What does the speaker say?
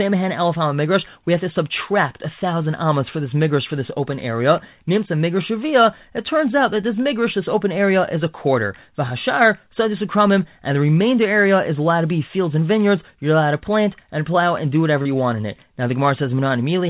Samahan Elif Amma Migrash, we have to subtract 1,000 amas for this Migrash, for this open area. Nimsa Migrash Shavia, it turns out that this Migrash, this open area, is a quarter. Vahashar, Sadisukramim, and the remainder area is allowed to be fields and vineyards. You're allowed to plant and plow and do whatever you want in it. Now the Gemara says, Manan immediately,